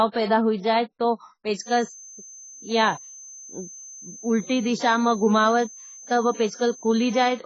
गडी की दिशाम में गुमावग,